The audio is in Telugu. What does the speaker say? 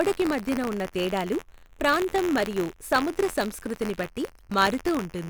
ఓడకి మధ్యన వున్న తేడాలు, ప్రాంతం మరియు సముద్ర సంస్కృతిని బట్టి మారుతూ ఉంటుంది.